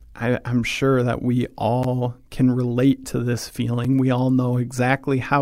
I, am sure that we all can relate to this feeling. We all know exactly how